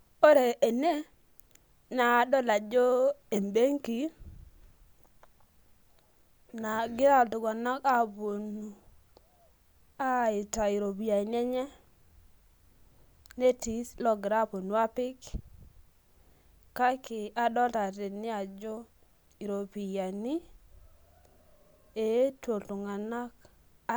ore ene naa kadol jo e benki nagira iltunganak aapuonu aitayu iropiyiani enye, netii ilogira apuonu aaapik, kake adoolta tene ajo iropiyiani eetuo iltungank